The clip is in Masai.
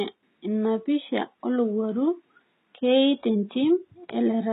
ena pisha olowuaru kei tentim Elerai.